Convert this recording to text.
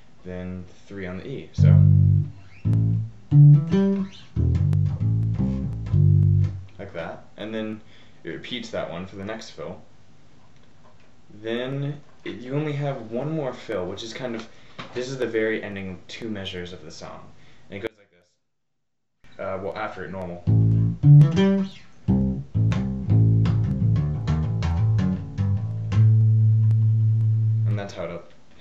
then three on the E. So. Like that. And then it repeats that one for the next fill. Then you only have one more fill, which is kind of this is the very ending two measures of the song, and it goes like this. Uh, well, after it normal. And that's how, it,